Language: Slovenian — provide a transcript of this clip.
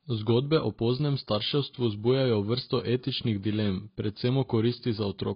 Zgodbe o poznem starševstvu zbujajo vrsto etičnih dilem, predvsem o koristi za otroka.